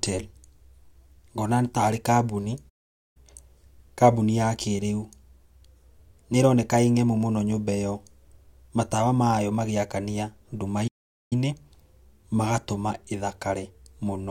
Ngona tarĩ kambuni, kambuni ya kĩrĩu. Nĩĩroneka ĩng'emu mũno nyũmba ĩyo. Matawa mayo magĩakania nduma-inĩ magatũma ĩthakare mũno.